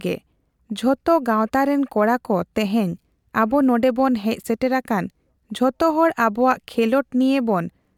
ᱜᱮ ᱡᱷᱚᱛᱚ ᱜᱟᱣᱛᱟ ᱨᱮᱱ ᱠᱚᱲᱟ ᱠᱚ ᱛᱮᱦᱮᱧ ᱟᱵᱚ ᱱᱚᱸᱰᱮ ᱵᱚᱱ ᱦᱮᱡ ᱥᱮᱴᱮᱨ ᱟᱠᱟᱱ ᱡᱷᱚᱛᱚ ᱦᱚᱲ ᱟᱵᱚᱣᱟᱜ ᱠᱷᱮᱞᱳᱸᱰ ᱱᱤᱭᱟᱹ ᱵᱚᱱ